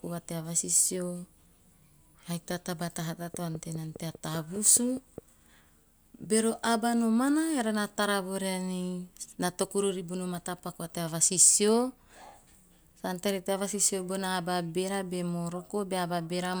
va tea tavusu. Bero aba nomana ei earana tara vo raen ei na toku rori bono mata paku va tea vasisio, sa ante haari tea vasisio hona aba bera me moroko bea aba bera